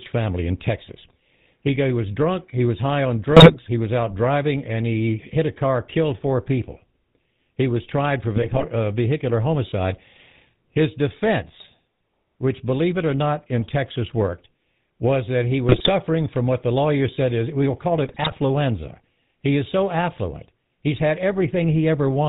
family in Texas. He, was drunk, he was high on drugs, he was out driving, and he hit a car, killed four people. He was tried for uh, vehicular homicide. His defense, which believe it or not in Texas worked, was that he was suffering from what the lawyer said is we will call it affluenza. He is so affluent. He's had everything he ever